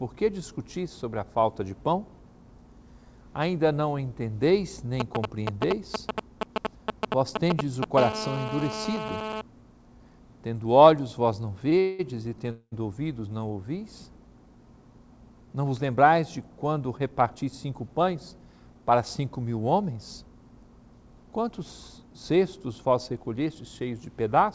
Por que discutis sobre a falta de pão? Ainda não entendeis nem compreendeis? Vós tendes o coração endurecido. Tendo olhos, vós não vedes, e tendo ouvidos, não ouvis? Não vos lembrais de quando reparti cinco pães para cinco mil homens? Quantos cestos vós recolhestes cheios de pedaços?